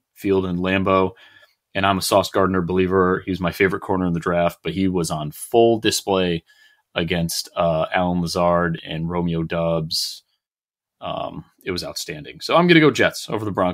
field in Lambeau. And I'm a Sauce Gardner believer. He was my favorite corner in the draft, but he was on full display against uh, Allen Lazard and Romeo Doubs. Um, it was outstanding. So I'm going to go Jets over the